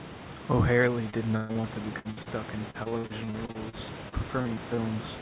O'Herlihy did not want to become stuck in television roles, preferring films.